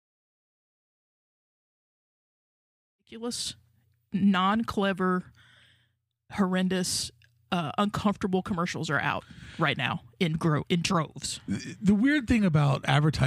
fired. Always. The most the most ridiculous, non clever, horrendous, uh, uncomfortable commercials are out right now in gro- in droves. The weird thing about advertising